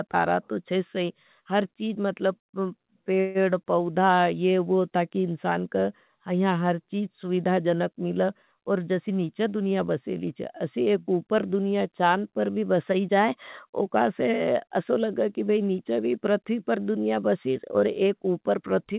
तारा तो छे। सही हर चीज मतलब पेड़, पवधा ये वो ताकि इंसान क हैं। यहां हर चीज सुविधा जनक मिल और जसी नीच दुनिया बसे ली चे। अशी एक उपर दुनिया चान पर भी बसाई जाए ओकासे अशो लगगा। कि बही नीच भी प्रत्वी पर दुनिया बसी ज और एक उपर प्रत्वी